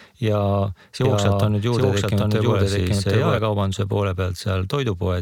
ja jooksvalt on nüüd juurde tekkinud tõepoolest siis jaekaubanduse poole pealt seal toidupoed